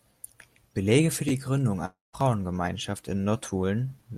Belege für die Gründung Frauengemeinschaft in Nottuln